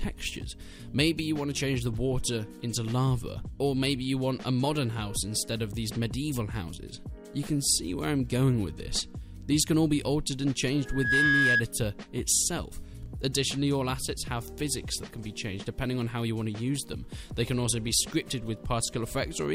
textures. Maybe you want to change the water into lava, or maybe you want a modern house instead of these medieval houses. You can see where I'm going with this. These can all be altered and changed within the editor itself. Additionally, all assets have physics that can be changed depending on how you want to use them. They can also be scripted with particle effects or